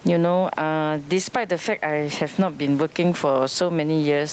you know uh despite the fact I have not been working for so many years